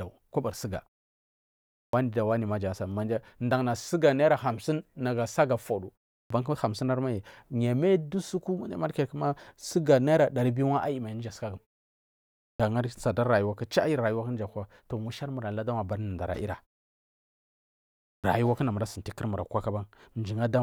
yudagu kobori sugar odom da wani ma jan asa’a sugar dana supar naira hamsin napy asa’a ga fodu abaku sugar nang hamsina ayimai yu amai adu monday market ma sugar narra dari biyuma aiyimai ga tsada rayuwa mushar mur aluchiwa abar duda ara muoka rayuwa chimur akuaku aban mjigu